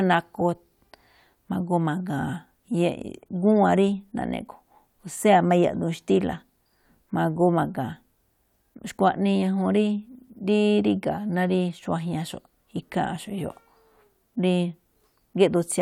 nakoo, ma̱goo ma̱ga̱a̱n yee- gúwan rí naꞌne kho̱, sea má yaꞌduun xtíla̱ ma̱goo ma̱ga̱a̱n. Xkuaꞌnii ñajuun rí- rí ríga̱ ná rí xuajñaxo̱ꞌ, ikháanꞌxo̱ꞌ jyoꞌ, rí gíꞌdoo